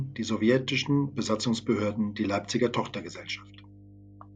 die sowjetischen Besatzungsbehörden die Leipziger Tochtergesellschaft.